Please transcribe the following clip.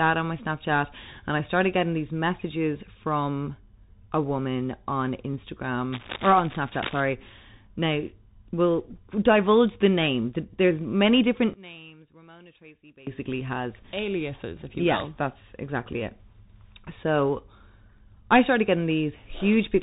that on my Snapchat, and I started getting these messages from a woman on Instagram or on Snapchat, sorry. Now, we'll divulge the name. There's many different names. Ramona Tracy basically has aliases, if you yes, will. Yes, that's exactly it. So I started getting these huge, big,